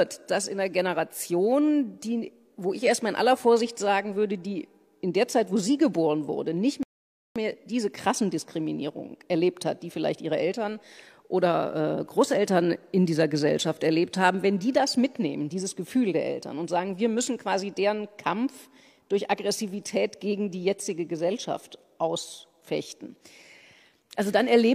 dass in der Generation, die wo ich erstmal in aller Vorsicht sagen würde, die in der Zeit, wo sie geboren wurde, nicht mehr diese krassen Diskriminierungen erlebt hat, die vielleicht ihre Eltern oder äh, Großeltern in dieser Gesellschaft erlebt haben, wenn die das mitnehmen, dieses Gefühl der Eltern und sagen, wir müssen quasi deren Kampf durch Aggressivität gegen die jetzige Gesellschaft ausfechten. Also dann erleben